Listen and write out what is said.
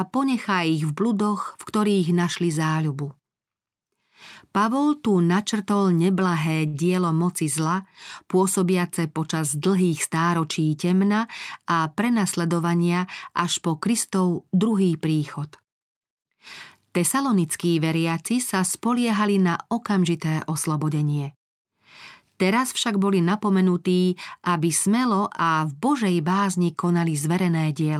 ponechá ich v bludoch, v ktorých našli záľubu. Pavol tu načrtol neblahé dielo moci zla, pôsobiace počas dlhých stáročí temna a prenasledovania až po Kristov druhý príchod. Tesalonickí veriaci sa spoliehali na okamžité oslobodenie. Teraz však boli napomenutí, aby smelo a v Božej bázni konali zverené dielo